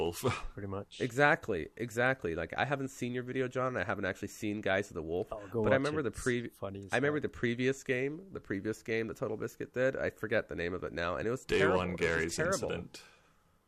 Wolf. pretty much. Exactly. Exactly. Like I haven't seen your video, John. I haven't actually seen Guise of the Wolf. Oh, but I remember it. the previous. I remember the previous game. The previous game that Total Biscuit did. I forget the name of it now, and it was day terrible. one Garry's it incident.